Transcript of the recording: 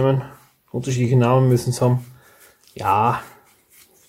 nehmen. Unterschiedliche Namen müssen es haben. Ja,